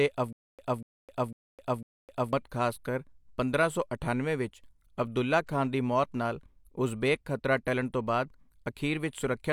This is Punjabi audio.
ਹਕੂਮਤ ਖ਼ਾਸਕਰ ਪੰਦਰਾਂ ਸੌ ਅਠੱਨਵੇਂ ਵਿੱਚ ਅਬਦੁੱਲਾ ਖ਼ਾਨ ਦੀ ਮੌਤ ਨਾਲ ਉਜ਼ਬੇਕ ਖ਼ਤਰਾ ਟਲਣ ਤੋਂ ਬਾਅਦ ਅਖੀਰ ਵਿੱਚ ਸੁਰੱਖਿਅਤ